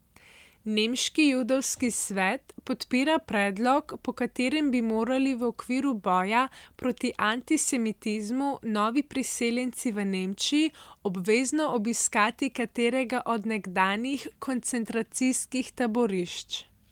Nemški judovski svet podpira predlog, po katerem bi morali v okviru boja proti antisemitizmu novi priseljenci v Nemčiji obvezno obiskati katerega od nekdanjih koncentracijskih taborišč.